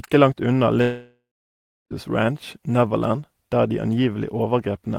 Ikke langt unna ligger luksusranch Neverland, der de angivelige overgrepene